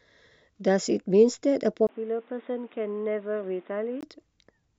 does it means that a popular person can never retaliate